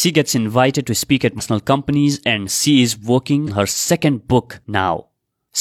gets invited to speak at multinational companies and she is working her second book now.